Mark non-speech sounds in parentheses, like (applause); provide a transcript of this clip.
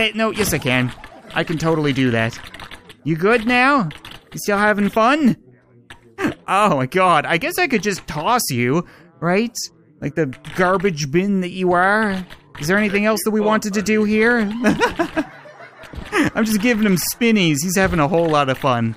no, yes I can. I can totally do that. You good now? You still having fun? Oh my god, I guess I could just toss you, right? Like the garbage bin that you are? Is there anything else that we wanted to do here? (laughs) I'm just giving him spinnies. He's having a whole lot of fun.